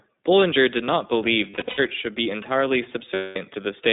Bullinger did not believe the church should be entirely subservient to the state.